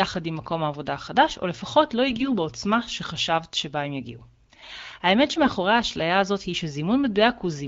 יחד עם מקום העבודה החדש, או לפחות לא הגיעו בעוצמה שחשבת שבה הם יגיעו. האמת שמאחורי האשליה הזאת היא שזימון מדויק הוא